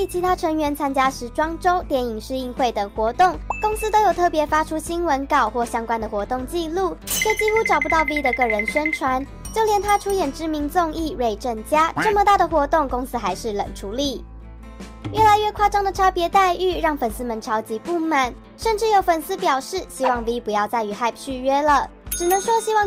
其他成员参加时装周、电影试映会等活动，公司都有特别发出新闻稿或相关的活动记录，却几乎找不到 V 的个人宣传。就连他出演知名综艺《瑞正家》这么大的活动，公司还是冷处理。越来越夸张的差别待遇让粉丝们超级不满，甚至有粉丝表示希望 V 不要再与 Hype 续约了。只能说，希望